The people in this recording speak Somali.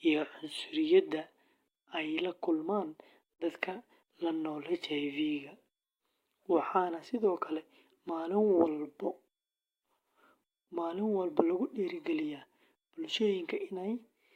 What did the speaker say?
iyo cunsuriyadda ay la kulmaan dadka la nool HIVga, waxaana sidoo kale maalin walba lagu dhiirrigeliyaa bulshooyinka inay